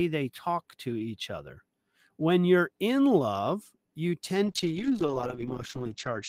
they talk to each other. When you're in love, you tend to use a lot of emotionally charged